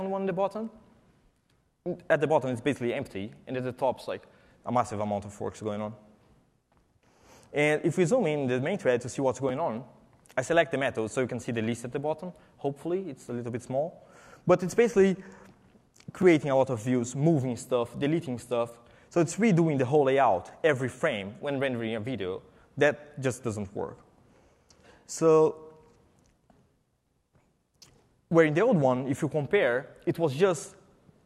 one at the bottom, at the bottom it's basically empty, and at the top it's like a massive amount of work's going on. And if we zoom in the main thread to see what's going on, I select the method so you can see the list at the bottom. Hopefully, it's a little bit small. But it's basically creating a lot of views, moving stuff, deleting stuff. So it's redoing the whole layout every frame when rendering a video. That just doesn't work. So where in the old one, if you compare, it was just